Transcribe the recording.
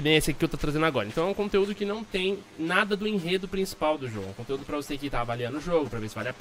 nem esse aqui que eu tô trazendo agora. Então é um conteúdo que não tem nada do enredo principal do jogo. É um conteúdo para você que tá avaliando o jogo, para ver se vale a